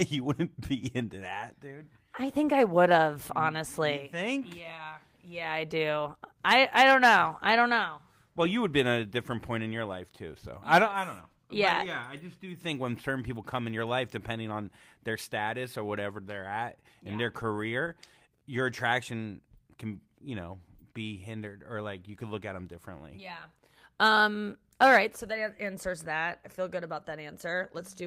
You wouldn't be into that, dude. I think I would have, honestly. You think? Yeah. Yeah, I do. I, I don't know. I don't know. Well, you would have been at a different point in your life too, so I don't I don't know. Yeah. But yeah, I just do think when certain people come in your life, depending on their status or whatever they're at in yeah. their career, your attraction can, you know, be hindered or like you could look at them differently. Yeah. Um all right, so that answers that. I feel good about that answer. Let's do